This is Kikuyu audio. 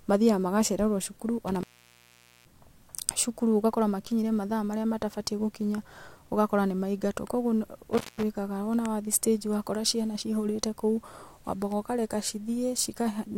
mathiaga magacererwo cukuru, cukuru ũgakora makinyire mathaa marĩa matabatiĩ gũkinya ũgakora nĩmaingatwo. Kwoguo ũ twĩkaga wona wathiĩ stage -inĩ wakora ciana ciihũrĩte kũu wambaga kũreka cithiĩ cikeha